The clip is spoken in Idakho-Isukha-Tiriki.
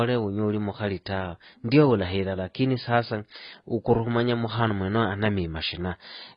unyoli mukhali tawe, ndio ulahila lakini sasa ukorwa khumanya mukhana mwenoyo ali na mima shina.